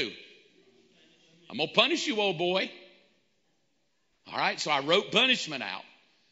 I'm going to punish you, old boy. All right, so I wrote punishment out.